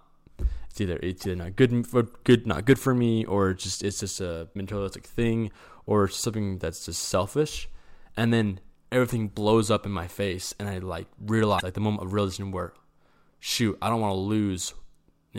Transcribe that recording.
it's either it's either not good for good not good for me or just it's just a materialistic thing or something that's just selfish and then everything blows up in my face and I like realize like the moment of realization where shoot I don't want to lose you